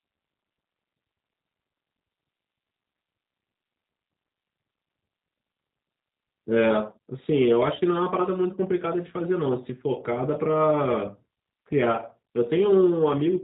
É, assim, eu acho que não é uma parada muito complicada de fazer, não. Se focada para criar. Eu tenho um amigo